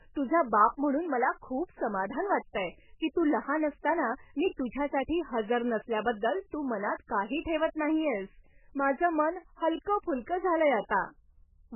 तुझा बाप म्हणून मला खूप समाधान वाटतंय की तू लहान असताना मी तुझ्यासाठी हजर नसल्याबद्दल तू मनात काही ठेवत नाहीयेस. माझं मन हलकंफुलकं झालंय आता.